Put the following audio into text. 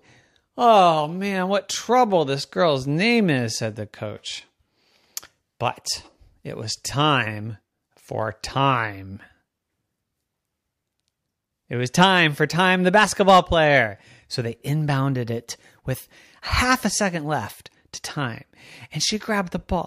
Oh man, what trouble this girl's name is, said the coach. But it was time for time. It was time for time, the basketball player. So they inbounded it with half a second left to time. And she grabbed the ball